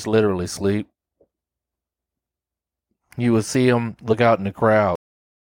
literally sleep. You would see them look out in the crowd